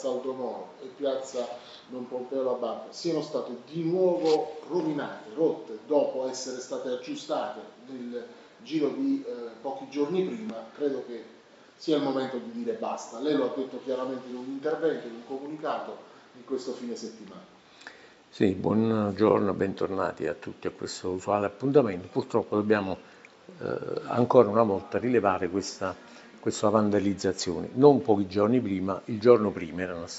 Autonomo e Piazza Don Pompeo la Barca, siano state di nuovo rovinate, rotte, dopo essere state aggiustate nel giro di eh, pochi giorni prima, credo che sia il momento di dire basta. Lei lo ha detto chiaramente in un intervento, in un comunicato in questo fine settimana. Sì, buongiorno, bentornati a tutti a questo usuale appuntamento. Purtroppo dobbiamo eh, ancora una volta rilevare questa, questa, vandalizzazione. Non pochi giorni prima, il giorno prima erano